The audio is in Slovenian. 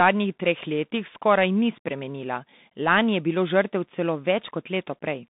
zadnjih treh letih skoraj ni spremenila, lani je bilo žrtev celo več kot leto prej.